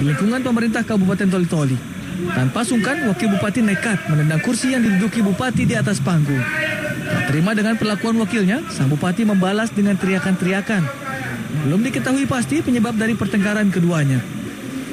di lingkungan pemerintah Kabupaten Toli-Toli. Tanpa sungkan, Wakil Bupati nekat menendang kursi yang diduduki Bupati di atas panggung. Tak terima dengan perlakuan wakilnya, sang Bupati membalas dengan teriakan-teriakan. Belum diketahui pasti penyebab dari pertengkaran keduanya.